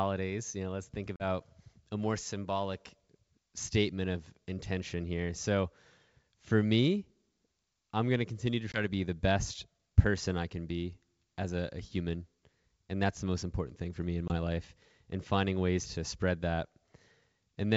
holidays, you know, let's think about a more symbolic statement of intention here. So for me, I'm going to continue to try to be the best person I can be as a, a, human. And that's the most important thing for me in my life and finding ways to spread that. And